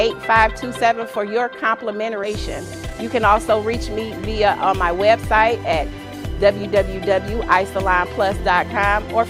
for your complimentary consultation. You can also reach me via on uh, my website at www.isalonplus.com or